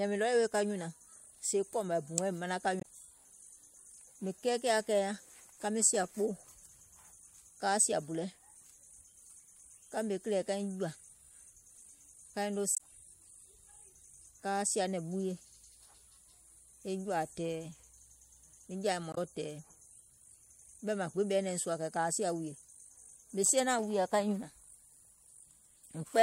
Sèè mìŋ ready wèè ka nyùnȧŋ, mìŋ kɛɛkɛ̀ɛ̀ aŋ kɛ̀ì nyaŋ ka miŋ sìȧ kpoò kaa sìȧ bù lɛ, ka ɓèmè kìlɛ̀ɛ kaiŋ jùȧ kaiŋ noo kaa sìȧ nɛ̀ŋ ɓuuyè, e jɔ̀ȧȧ tɛ̀ɛ̀, e jɛ̀ì hmɔ̀ɔ̀iŋ dɔɔ̀ tɛ̀ɛ̀, ɓɛ̀ maŋ gbiŋ ɓɛɛnɛ̀ŋ sùȧ kɛ̀ kȧa sìȧ wùìyè, mìŋ sioo naȧŋ wùìyèɛ ka nyùnȧŋ, mìŋ kpɛɛyɛ̀